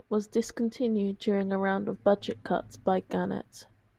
was discontinued during a round of budget cuts by Gannett.